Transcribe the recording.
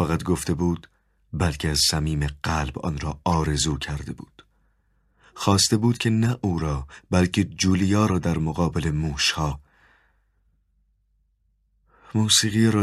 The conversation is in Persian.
فقط گفته بود بلکه از صمیم قلب آن را آرزو کرده بود خواسته بود که نه او را بلکه جولیا را در مقابل موشها موسیقی